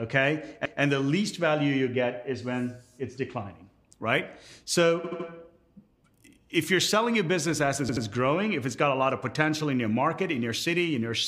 okay and the least value you get is when it's declining right so if you're selling your business as it's growing, if it's got a lot of potential in your market, in your city, in your